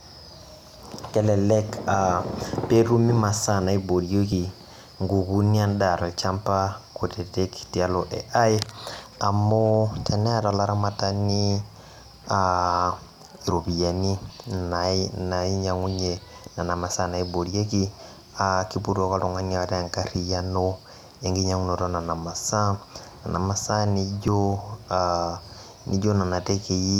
kelelek peetumi imasaa naibooyoki inkukuuni endaa tolchampa kutitik tialo AI amu teneata olaramatani iropiyiani nainyang'unyie nena masaa naiboorieki aa keipotuu ake oltung'ani oota enkariyiano eenkinyang'unoto oo nena masaa neijo nena tekei